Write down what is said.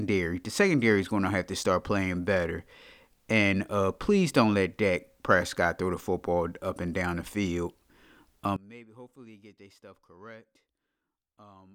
the secondary is going to have to start playing better, and uh, please don't let Dak Prescott throw the football up and down the field. Um, maybe hopefully get their stuff correct. Um,